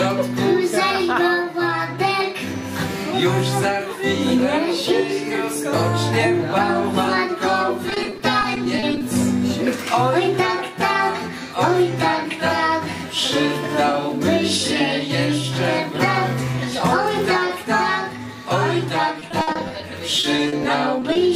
środku zajdą wodek Już za chwilę się rozpocznie bałwankowy taniec Oj tak, tak, oj tak, tak Przydałby się jeszcze brat Oj tak, tak, oj tak, tak Przydałby